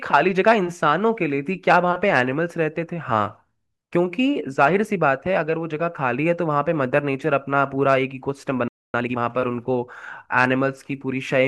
खाली जगह इंसानों के लिए थी क्या वहाँ पे एनिमल्स रहते थे हाँ क्योंकि जाहिर सी बात है अगर वो जगह खाली है तो वहाँ पे मदर नेचर अपना पूरा एक इकोसिस्टम बना लेगी वहाँ पर उनको एनिमल्स की पूरी शय